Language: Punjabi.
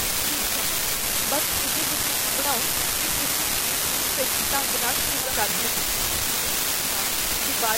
ਠੀਕ ਹੈ, ਬੱਸ ਇਹ ਯਕੀਨੀ ਬਣਾਓ ਕੀ ਤੁਸੀਂ ਇਸ ਨੂੰ ਸਹੀ ਢੰਗ ਨਾਲ ਪੂਰਾ ਕਰਦੇ ਹੋ। ਮੈਂ ਇਸ ਨਾਲ ਦੁਬਾਰਾ